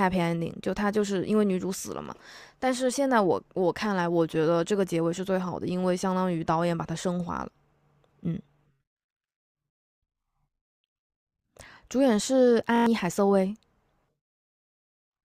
happy ending，就它就是因为女主死了嘛。但是现在我我看来，我觉得这个结尾是最好的，因为相当于导演把它升华了。嗯，主演是安妮海瑟薇，